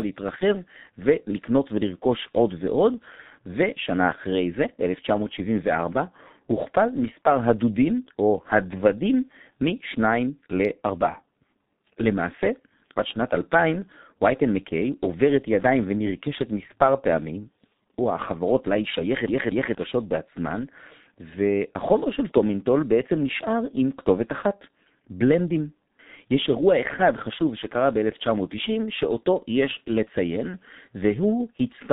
להתרחב ולקנות ולרכוש עוד ועוד, ושנה אחרי זה, 1974, הוכפל מספר הדודים או הדוודים משניים לארבעה. למעשה, עד שנת 2000, וייטן מקיי עוברת ידיים ונרכשת מספר פעמים, או החברות לה היא שייכת נרכשות בעצמן, והחומר של טומינטול בעצם נשאר עם כתובת אחת, בלנדים. יש אירוע אחד חשוב שקרה ב-1990, שאותו יש לציין, והוא